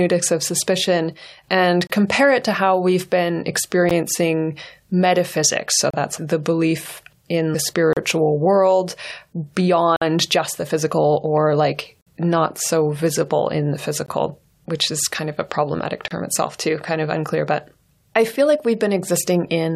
hermeneutics of suspicion, and compare it to how we've been experiencing metaphysics. So that's the belief in the spiritual world beyond just the physical or like not so visible in the physical, which is kind of a problematic term itself, too, kind of unclear. But I feel like we've been existing in